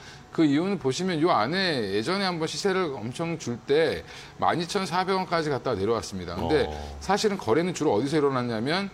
그 이유는 보시면 요 안에 예전에 한번 시세를 엄청 줄 때 12,400원까지 갔다 내려왔습니다. 근데 어. 사실은 거래는 주로 어디서 일어났냐면